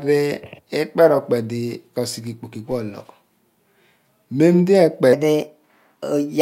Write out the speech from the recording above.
ikpe ro kpe di ko sighe ikpoki ku ologh mem di ekpe di